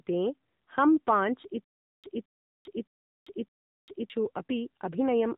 बातेइन्, हम पाञ्च् अपि अभिनयम्